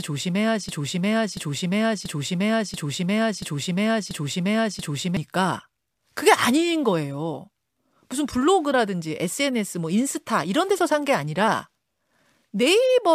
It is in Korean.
보니까 그게 아닌 거예요. 무슨 블로그라든지 SNS 뭐 인스타 이런 데서 산 게 아니라 네이버에서